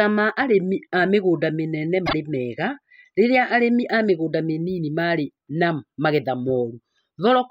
ma arĩmĩ a mĩgũnda mĩnene marĩ mega rĩrĩa arĩmĩ a mĩgunda mĩnini marĩ na magetha moru. Thoroko